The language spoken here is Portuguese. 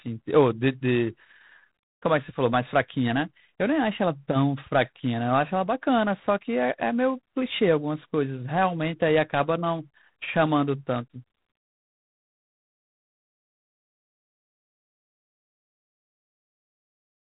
assim. Ou de, de- Como é que você falou? Mais fraquinha, né? Eu nem acho ela tão fraquinha, né? Eu acho ela bacana, só que é, é meio clichê algumas coisas. Realmente aí acaba não chamando tanto.